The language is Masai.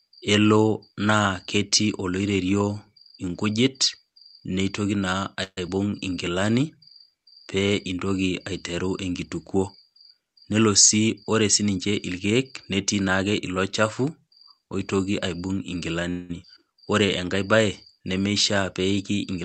nilo na ketii olorerio nkujit nitoki na aibung nkilanipeitoki intoki aiteru enkituko nelobsi ore sinnche irkiek netii ilo chafu oitoki aibung nkilani ore enkae embae nemishaa peik